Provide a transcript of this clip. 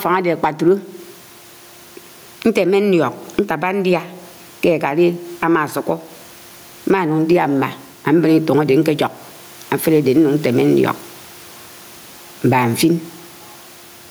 ãfang a̱de ãkpatũlo̱ ñtem̃e ñliok, ñtaba ñdia ke ãkalu àmasuko, m̃ma ñun ñdia mm̃a, ãben ītun ãde ñkejo̱k ãfele ãde ñun ñteme n̄lio̱k ñbak ñfin